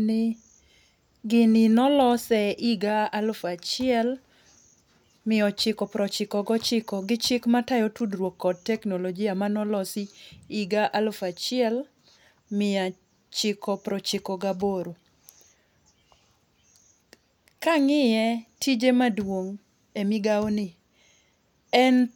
ni, gini ne olose higa alufu achiel miya ochiko piero ochiko gochiko gi chik matayo tudruok kod teknolojia mane olosi higa alufu achiel miyaochiko piero ochiko gi aboro. Ka ng'iye tije maduong' e migawoni en